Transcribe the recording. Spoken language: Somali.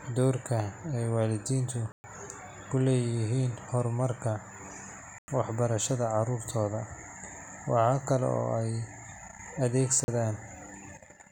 doorka ay waalidiintu ku leeyihiin horumarka waxbarashada carruurtooda. Waxa kale oo ay adeegsadaan